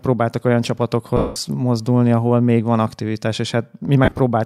megpróbáltak olyan csapatokhoz mozdulni, ahol még van aktivitás, és hát mi megpróbáltuk